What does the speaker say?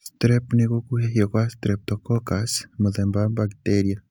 Strep ni gũkuhĩhio kwa Streptococcus, mũthemba wa bacteria.